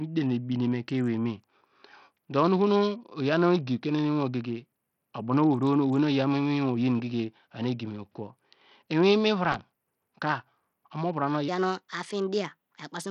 mi derene bine mu ekein ewei me du mi na oho nu oyaw nu egi okiene iwiwor gege oyor ubow nu owei nu oyaw mu iwin wor ka mu kuwo egi. Mi iwin imivram ka omoviram nu oyaw nu afieny diya oya kpasi